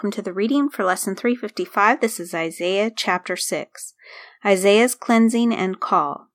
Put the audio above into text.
to the reading for lesson 355. This is Isaiah chapter 6. Isaiah's cleansing and call.